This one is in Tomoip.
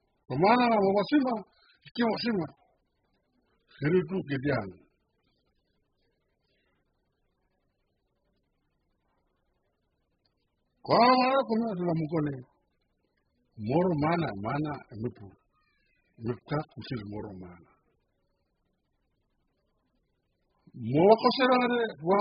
lo mana nga mo vasima ike vasima ke deltu ke diang. Ko alo mana lol yo komia somo mung kone mo ro mana, mana mepur, mepka kusier mo ro mana. Mo vakosier ade puanga